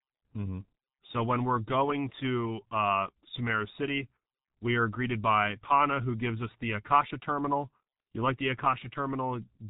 Mm-hmm. So when we're going to uh, Sumeru City, we are greeted by Pana, who gives us the Akasha Terminal. You like the Akasha Terminal? Do